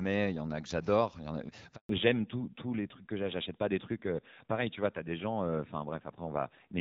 jamais, il y en a que j'adore. Enfin, j'aime tous les trucs que j'achète pas des trucs. Euh, pareil, tu vois, tu as des gens, euh, enfin bref, après on va. Mais,